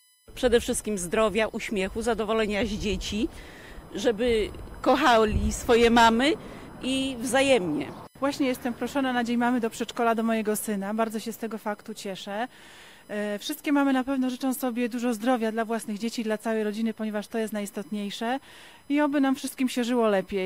Przede wszystkim zdrowia, uśmiechu, zadowolenia z dzieci, żeby kochali swoje mamy i wzajemnie. Właśnie jestem proszona na Dzień Mamy do przedszkola do mojego syna. Bardzo się z tego faktu cieszę. E, wszystkie mamy na pewno życzą sobie dużo zdrowia dla własnych dzieci, dla całej rodziny, ponieważ to jest najistotniejsze i oby nam wszystkim się żyło lepiej.